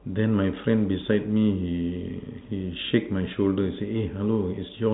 then my friend beside me he shake my shoulder say eh hello it's